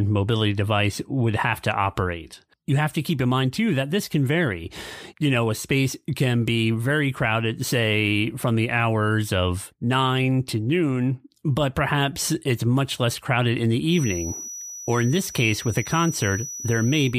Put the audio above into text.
mobility device would have to operate you have to keep in mind too that this can vary. You know, a space can be very crowded, say from the hours of nine to noon, but perhaps it's much less crowded in the evening. Or in this case, with a concert, there may be